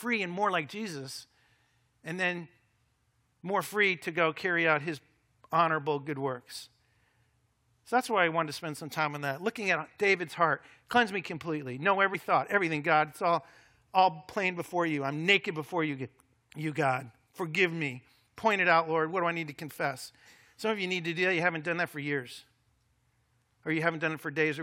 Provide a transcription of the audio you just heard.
free and more like Jesus, and then more free to go carry out his honorable good works. So that's why I wanted to spend some time on that. Looking at David's heart, cleanse me completely. Know every thought, everything, God. It's all, all plain before you. I'm naked before you, you, God. Forgive me. Point it out, Lord. What do I need to confess? Some of you need to do that. You haven't done that for years, or you haven't done it for days or